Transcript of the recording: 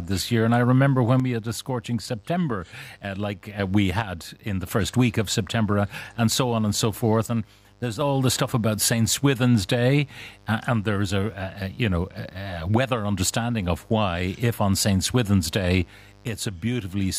this year. And I remember when we had a scorching September uh, like uh, we had in the first week of September uh, and so on and so forth. And there's all the stuff about St. Swithin's Day. Uh, and there's a, a you know, a weather understanding of why, if on St. Swithin's Day, it's a beautifully